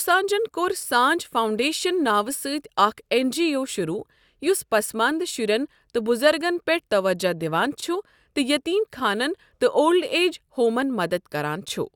دوسانجھَن کوٚر سانجھ فاؤنڈیشن ناوٕ سۭتۍ اکھ این جی او شروع، یس پسماندٕ شرٮ۪ن تہٕ بُزرگَؔن پٮ۪ٹھ توجہ دِوان چُھ تہٕ یتیٖم خانَن تہٕ اولڈ ایج ہومَن مدد کران چُھ ۔